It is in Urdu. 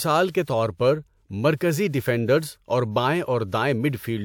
مثال کے طور پر، مرکزی ڈفینڈرز اور بائیں اور دائیں مڈفیلڈرز